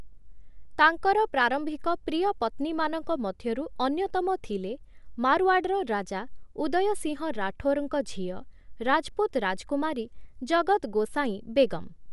ତାଙ୍କର ପ୍ରାରମ୍ଭିକ ପ୍ରିୟ ପତ୍ନୀମାନଙ୍କ ମଧ୍ୟରୁ ଅନ୍ୟତମ ଥିଲେ, ମାରୱାଡ଼୍‌ର ରାଜା ଉଦୟ ସିଂହ ରାଠୋରଙ୍କ ଝିଅ, ରାଜପୁତ ରାଜକୁମାରୀ, ଜଗତ ଗୋସାଇଁ ବେଗମ୍ ।